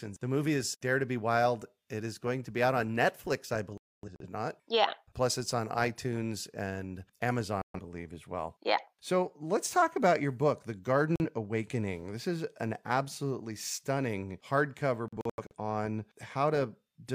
The movie is Dare to Be Wild it is going to be out on Netflix, I believe, is it not? Yeah. Plus, it's on iTunes and Amazon, believe, as well. Yeah. So let's talk about your book, The Garden Awakening. This is an absolutely stunning hardcover book on how to